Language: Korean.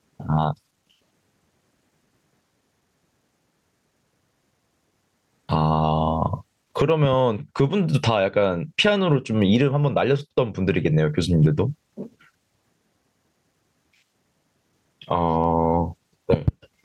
아, 아. 그러면 그분들도 다 약간 피아노로 좀 이름 한번 날렸었던 분들이겠네요, 교수님들도. 아, 네.